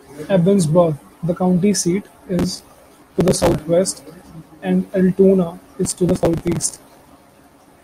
Ebensburg, the county seat, is to the southwest, and Altoona is to the southeast.